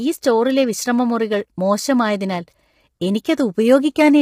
ഈ സ്റ്റോറിലെ വിശ്രമമുറികൾ മോശമായതിനാല്‍ എനിക്കത് ഉപയോഗിക്കാനേ